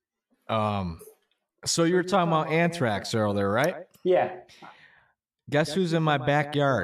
Um, so you were talking about anthrax earlier, right? Yeah. Guess who's in my backyard?